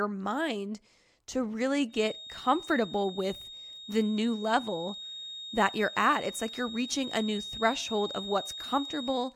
mind to really get comfortable with the new level that you're at. It's like you're reaching a new threshold of what's comfortable,